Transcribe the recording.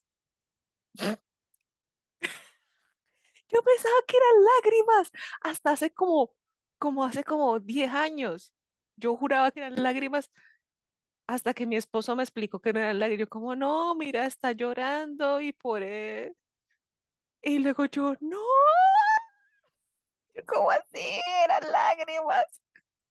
Yo pensaba que eran lágrimas. Hasta hace como, como hace como 10 años. Yo juraba que eran lágrimas Hasta que mi esposo me explicó que no era el lago, yo como, no, mira, está llorando y por él. Y luego yo, no, yo, ¿cómo así? Eran lágrimas.